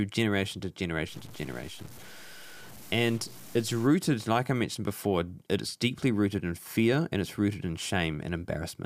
generation to generation to generation. And it's rooted, like I mentioned before, it's deeply rooted in fear and it's rooted in shame and embarrassment.